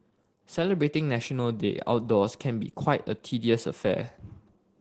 celebrating National Day outdoors can be quite a tedious affair